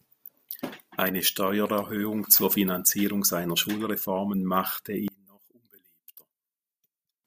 Eine Steuererhöhung zur Finanzierung seiner Schulreformen machte ihn noch unbeliebter.